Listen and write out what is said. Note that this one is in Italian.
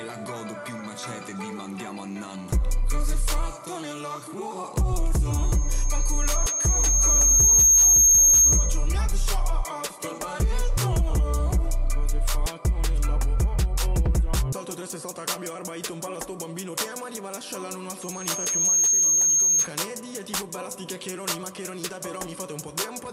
la godo più macete, vi mandiamo a nanna Cos'è hai fatto nella tua orza? Manco la cold war se salta cambio arba hit un palla a tuo bambino che ama arriva lasciala non alzo mani fai più male se li ignori come un cane di etico bella sti chiacchieroni maccheroni da però mi fate un po' di un po'